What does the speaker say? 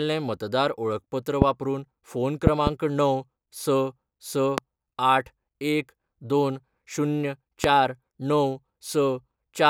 केल्लें मतदार ओळखपत्र वापरून फोन क्रमांक णव, स, स, आठ, एक, दोन, शुन्य, चार, णव, स,